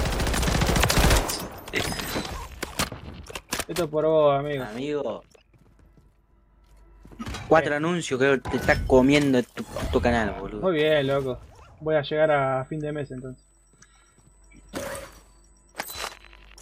Esto es por vos, amigo. Amigo, cuatro anuncios que te está comiendo tu, canal, boludo. Muy bien, loco. Voy a llegar a fin de mes entonces.